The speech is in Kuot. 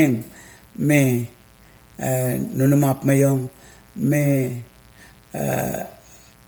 meng me nunabap maiong mea a